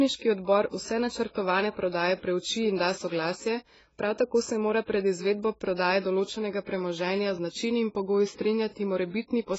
Upniški odbor vse načrtovane prodaje preuči in da soglasje, prav tako se mora pred izvedbo prodaje določenega premoženja z načini in pogoji strinjati morebitni